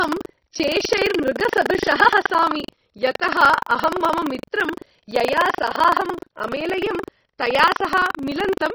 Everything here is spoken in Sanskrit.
अहं चेशैर् मृगसदृशः हसामि, यतः अहं मम मित्रं, यया सहाहं अमेलयम्, तया सह मिलन्तं